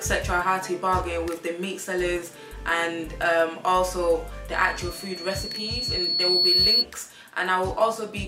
etc. How to bargain with the meat sellers, and um, also the actual food recipes and there will be links and I will also be